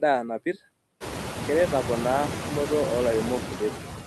endaa napir keret aponaa tumoto olairemok kutiti.